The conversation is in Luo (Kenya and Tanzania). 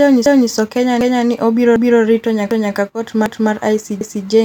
onyiso Kenya ni obiro rito nyaka kot mar ICJ